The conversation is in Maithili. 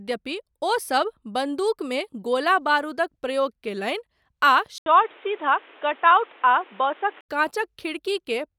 यद्यपि, ओसब बन्दूकमे गोला बारूदक प्रयोग कयलनि, आ शॉट सीधा कटआउट आ बसक कांचक खिड़की के